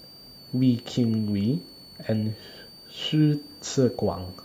Wee Kim Wee and Hsu Tse Kwang